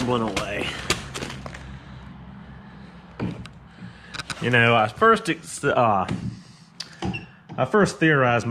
crumbling away. You know, I first uh, I first theorized